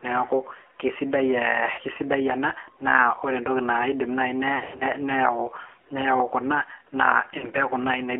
neeku kesidai enaa naa ore entoki naidim naii neyau Kuna naa empeku nayi naidim